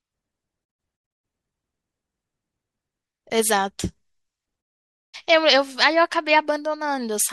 Exato. eu, eu, aí eu acabei abandonando,